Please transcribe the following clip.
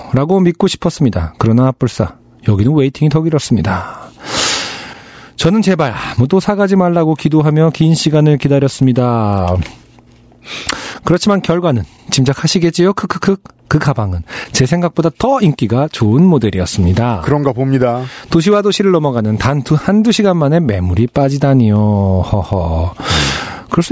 거라고 믿고 싶었습니다. 그러나 불사 여기는 웨이팅이 더 길었습니다. 저는 제발 아무도 사가지 말라고 기도하며 긴 시간을 기다렸습니다. 그렇지만 결과는 짐작하시겠지요? 크크크. 그 가방은 제 생각보다 더 인기가 좋은 모델이었습니다. 그런가 봅니다. 도시와 도시를 넘어가는 단 두 한두 시간 만에 매물이 빠지다니요. 허허. 그럴 수